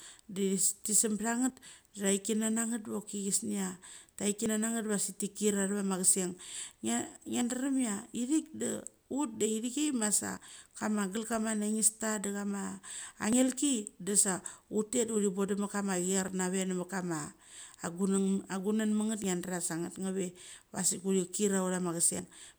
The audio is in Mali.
deva koki chesna thi kir avama kiseng ngadrem chia ithrik da ut de ithri chia masa kama agal kama nanista da chama anelki de da utet duchi bodem mit kama kin nave nave kama agungn mit nget ngarda sa nget neve vasik uchri kir aura ma kiseng.